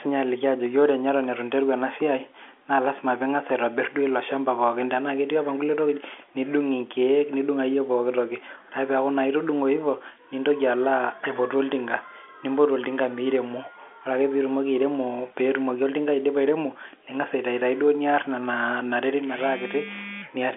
ninye aliki ajoki ore ninye eton itu nteru ena siaai naa lasima piing'as aitobirr ele shamba pooki ore paa ketii tenaa ketii nkulietokitin naaijo nkeek nidung nidung akiyie pooki toki ore ake piidung ivo nintoki aipotu oltinga ore piirem oltinga ore pee idip oltinga airemo ningas aar ina terit